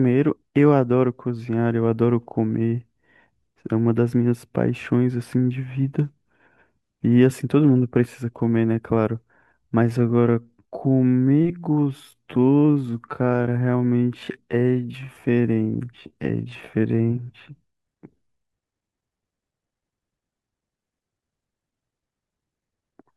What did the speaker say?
primeiro, eu adoro cozinhar, eu adoro comer. É uma das minhas paixões, assim, de vida. E, assim, todo mundo precisa comer, né? Claro. Mas agora, comer gostoso, cara, realmente é diferente. É diferente.